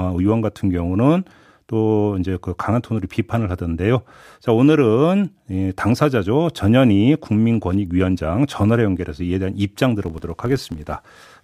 어, 의원 같은 경우는 또 이제 그 강한 톤으로 비판을 하던데요. 자, 오늘은 예, 당사자죠. 전현희 국민권익위원장 전화로 연결해서 이에 대한 입장 들어보도록 하겠습니다.